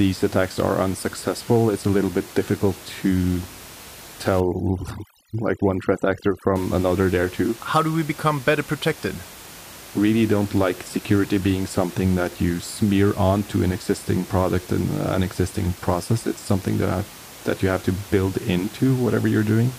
these attacks are unsuccessful, it's a little bit difficult to tell like one threat actor from another there too. How do we become better protected? Really don't like security being something that you smear onto an existing product and uh, an existing process. It's something that that you have to build into whatever you're doing.